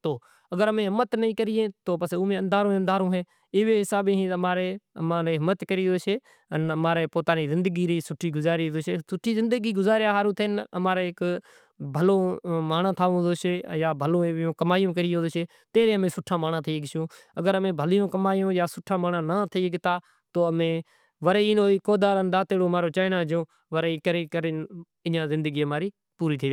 وری